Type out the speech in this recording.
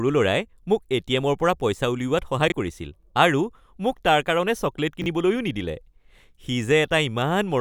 ল'ৰাই মোক এ.টি.এম.-ৰ পৰা পইচা উলিওৱাত সহায় কৰিছিল আৰু মোক তাৰ কাৰণে চকলেট কিনিবলৈও নিদিলে। সি যে এটা ইমান